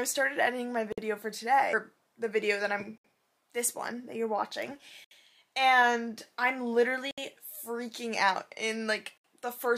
started editing my video for today, or the video that I'm, this one that you're watching, and I'm literally freaking out in like the first